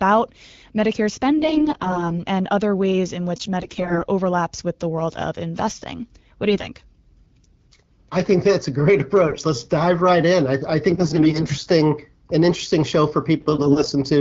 about Medicare spending, um, and other ways in which Medicare overlaps with the world of investing. What do you think? I think that's a great approach. Let's dive right in. I, I think this is going to be interesting an interesting show for people to listen